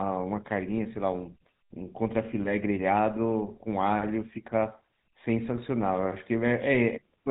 uma carninha, sei lá, um, um contrafilé grelhado com alho, fica sensacional. Eu acho que é, é,